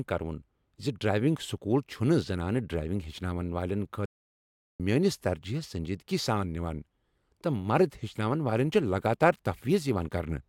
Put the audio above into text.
کرٕوُن ز driving school چھنہٕ زنانہٕ ڈراوِنگ ہیچھناون والین خٲطرٕ میٲنس ترجیحس سنجیدگی سان نوان، تہٕ مرد ہیچھناون والین چھ لگاتار تفویض یوان کرنہٕ۔